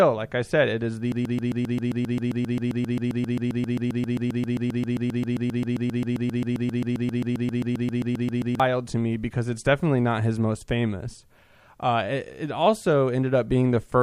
like I said, it is the wild to me because it's definitely not his most famous. Uh, it, it, also ended up being the first